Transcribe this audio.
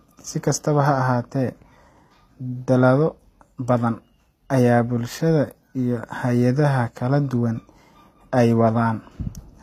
Si kastaba ha ahaatee, dadaallo badan oo bulshada iyo hay’adaha kala duwan ay wadaan